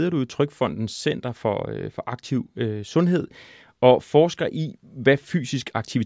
du Trykfondens Center for, øh, for Aktiv øh, Sundhed, og forsker i, hvad fysisk aktivitet